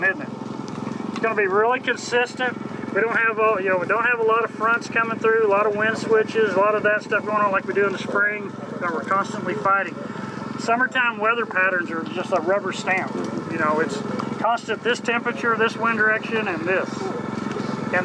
isn't it? It's going to be really consistent we don't have all you know we don't have a lot of fronts coming through a lot of wind switches a lot of that stuff going on like we do in the spring that we're constantly fighting summertime weather patterns are just a rubber stamp you know it's constant this temperature this wind direction and this and